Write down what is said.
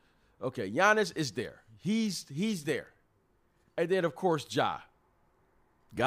Okay, Giannis is there. He's he's there, and then of course Ja. Got